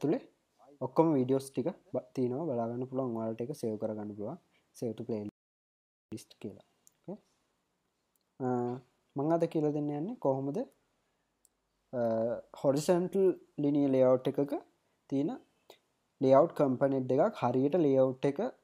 ඔක්කොම වීඩියෝස් ටික තියෙනවා බලාගන්න පුළුවන් ඔයාලට එක සේව් කරගන්න පුළුවන් save to playlist කියලා මං අද කියල දෙන්න යන්නේ කොහොමද හොරිසන්ටල් ලිනිය ලේවට් එකක තියෙන ලේවට් කම්පනෙට් දෙකක් හරියට ලේවට් එක